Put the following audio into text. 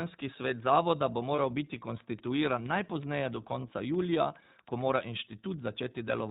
svet zavoda bo moral biti konstituiran najpozneje do konca julija, ko mora inštitut začeti